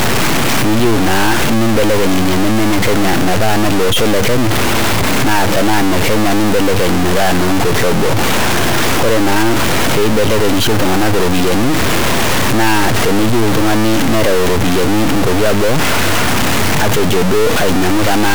niyieu naa nimbelekeny nina neme nolosho le Kenya naa tenaa ne Kenya niyieu nimbelekeny metaa noo nkuapi eboo. Kore naa pee eibelekeny oshi iltung'anak iropiyani naa teneyieu oltung'ani nereu iropiyani nkuapi eboo matejo duo ainyiang'u tenaa